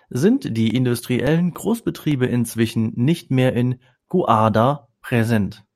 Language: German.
sind die industriellen Großbetriebe inzwischen nicht mehr in Guarda präsent.